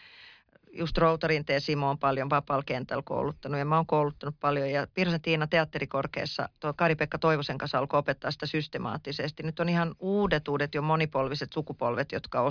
just Routarinteen Simo on paljon vapaalla kentällä kouluttanut ja mä oon kouluttanut paljon. Ja Pirsen Tiina teatterikorkeassa tuo Kari-Pekka Toivosen kanssa alkoi opettaa sitä systemaattisesti. Nyt on ihan uudet uudet jo monipolviset sukupolvet, jotka